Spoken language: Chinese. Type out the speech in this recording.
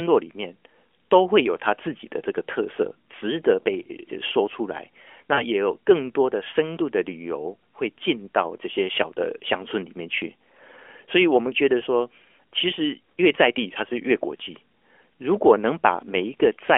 落里面。都会有他自己的这个特色，值得被说出来。那也有更多的深度的旅游会进到这些小的乡村里面去。所以我们觉得说，其实越在地，它是越国际。如果能把每一个在